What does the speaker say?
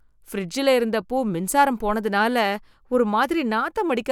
ஃபிரிட்ஜ்ல வெச்சிருந்த பூ மின்சாரம் போனதுனால ஒரு மாதிரி நாத்தம் அடிக்க